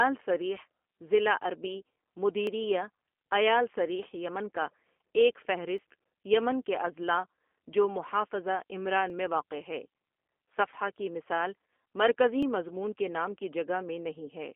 سریح ضلع عربی مديرية عيال سريح یمن کا ایک فہرست یمن کے اضلاع جو محافظہ عمران میں واقع ہے صفحہ کی مثال مرکزی مضمون کے نام کی جگہ میں نہیں ہے۔